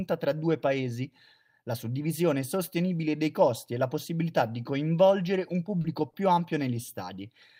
tra due paesi, la suddivisione sostenibile dei costi e la possibilità di coinvolgere un pubblico più ampio negli stadi.